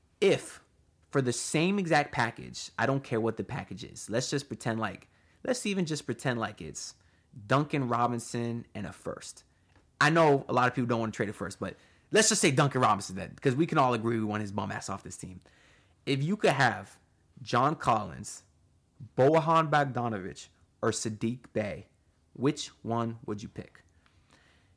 If for the same exact package, I don't care what the package is. Let's just pretend like, let's even just pretend like it's Duncan Robinson and a first. I know a lot of people don't want to trade a first, but let's just say Duncan Robinson then, because we can all agree we want his bum ass off this team. If you could have John Collins, Bojan Bogdanovic, or Saddiq Bey, which one would you pick?